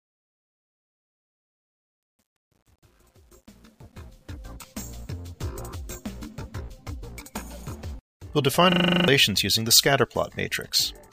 We'll define correlations using the scatter plot matrix.